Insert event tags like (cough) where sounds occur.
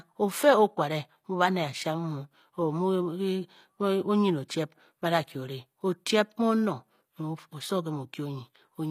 ofe okware mu baned ashi amu mu (hesitation) onyi ne otyeb ba da kye bare. otyep mu onong osowo nke mu o-kye, onyi